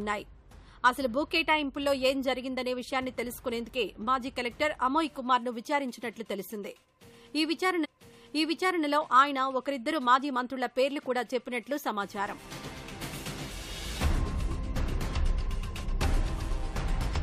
ఉన్నాయి అసలు భూ కేటాయింపుల్లో ఏం జరిగిందనే విషయాన్ని తెలుసుకునేందుకే మాజీ కలెక్టర్ అమోయ్ కుమార్ను విచారించినట్లు తెలిసిందే ఈ విచారణలో ఆయన ఒకరిద్దరు మాజీ మంత్రుల పేర్లు కూడా చెప్పినట్లు సమాచారం